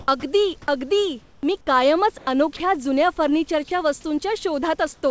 अगदी अगदी! मी कायमच अनोख्या जुन्या फर्निचरच्या वस्तूंच्या शोधात असतो.